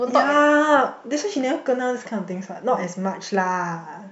yeah that's why she never kena this kind of things what not as much lah